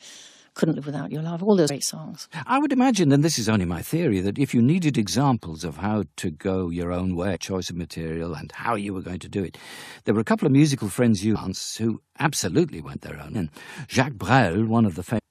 couldn't Live Without Your Love, all those great songs. I would imagine, and this is only my theory, that if you needed examples of how to go your own way choice of material and how you were going to do it, there were a couple of musical friends you France who absolutely went their own men. Jacques Brel, one of the famous